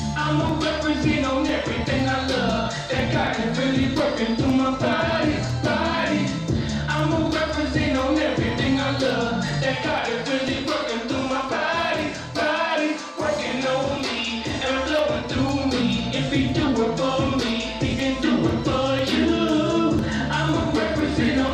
I'ma represent on everything I love. That cotton really working through my body, body. I'ma represent on everything I love. That cotton really working